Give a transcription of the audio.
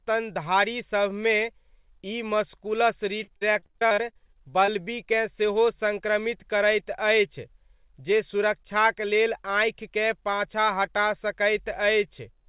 स्तनधारीसभमे, ई musculus retractor बल्बीकेँ सेहो सङ्क्रमित करैत अछि, जे सुरक्षाक लेल आँखिकेँ पाछाँ हटा सकैत अछि।